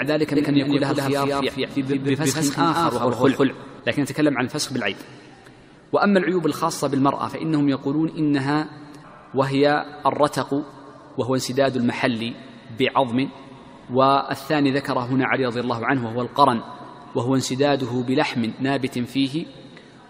ذلك من أن يكون لها الخيار في بفسخ آخر وهو الخلع لكن نتكلم عن الفسخ بالعيب واما العيوب الخاصه بالمراه فانهم يقولون انها وهي الرتق وهو انسداد المحل بعظم والثاني ذكره هنا علي رضي الله عنه وهو القرن وهو انسداده بلحم نابت فيه